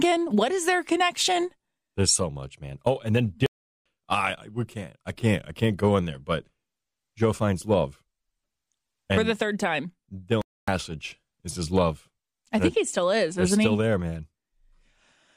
again? What is their connection? There's so much, man. Oh, and then I we can't, I can't, I can't go in there. But Joe finds love for the third time. Dillon Passage is his love. I think he still is, isn't he? Still there, man.